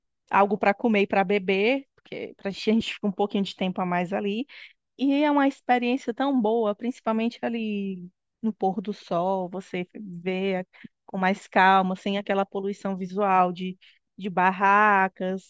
algo para comer e para beber, porque pra gente, a gente fica um pouquinho de tempo a mais ali. E é uma experiência tão boa, principalmente ali no pôr do sol, você vê a- com mais calma, sem aquela poluição visual de, de barracas,